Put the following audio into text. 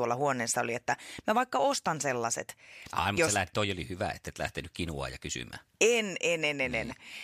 tuolla huoneessa oli, että mä vaikka ostan sellaiset. Ai, mutta jos... sä lähdet, toi oli hyvä, että et lähtenyt kinua ja kysymään. En, en, en, en, en. Mm.